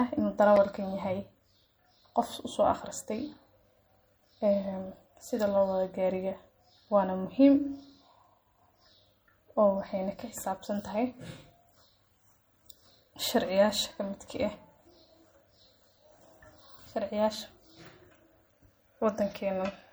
in darawalka uu yahay qof u soo akhriyay sida loo wado gaariga, waana muhiim. Waxayna ka xisaabsan tahay sharciyada ka mid ah sharciyada waddankeena.